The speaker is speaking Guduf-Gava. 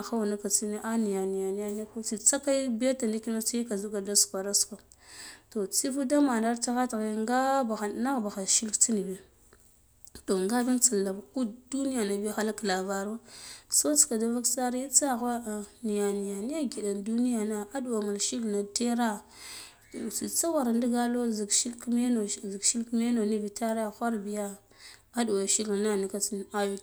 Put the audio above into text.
nakha niken tsiyane ah niya niya niya aiko tsitsa ke beti ndekino ka djwako sukwa suko toh tsaf ude da manar tighe tighe nga nagh baka shikh tir gun bi nga intsin lava ud duniya biya khalak lararo so tsika vagsare tsaghwa ah niya niya niya giɗa duniyana aduwa men shinna tera tsitsa wira nɗigalo shik yani sike mini nura tare kwarbiya aɗuwa shilena miglata ka ango